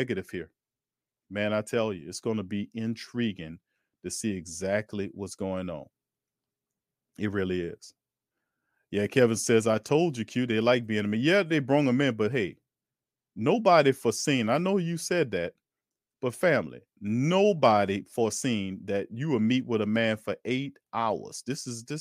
negative here. Man, I tell you, it's going to be intriguing to see exactly what's going on. It really is. Yeah, Kevin says, I told you, Q, they like Bieniemy. Yeah, they brung them in, but hey, nobody foreseen. I know you said that, but family, nobody foreseen that you would meet with a man for eight hours. This is this